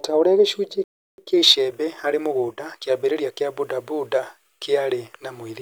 ta ũrĩa gicũnji kia icembe harĩ mũgũnda, kĩambĩrĩria kĩa bodaboda kiarĩ na